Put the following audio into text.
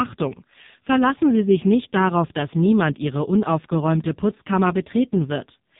Achtung! Verlassen Sie sich nicht darauf, dass niemand Ihre unaufgeräumte Putzkammer betreten wird.